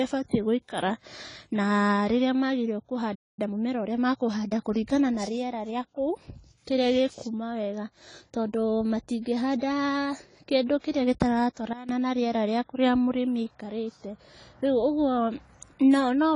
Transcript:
ĩbatiĩ gũikara, na rĩrĩa magĩrĩirwo kũhanda mũmera ũrĩa mekũhanda, kũringana na rĩera rĩa kũu, kĩrĩa gĩkuuma wega, tondũ matingĩhanda kĩndũ kĩrĩa gĩtaratwarana na rĩera rĩa kũrĩa mũrĩmi aikarĩte, rĩu ũguo no no